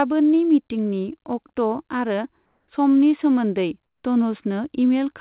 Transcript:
गाबोननि मिटिंनि अक्ट' आरो समनि सोमोन्दै टनुजनो इमेइल